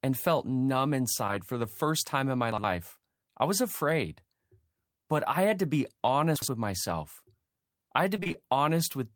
and felt numb inside for the first time in my life, I was afraid. But I had to be honest with myself I had to be honest with